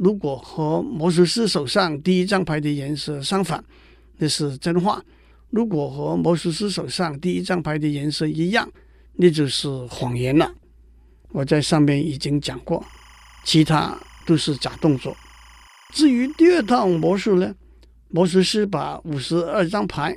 如果和魔术师手上第一张牌的颜色相反，那是真话；如果和魔术师手上第一张牌的颜色一样，那就是谎言了。我在上面已经讲过，其他都是假动作。至于第二套魔术呢，魔术师把五十二张牌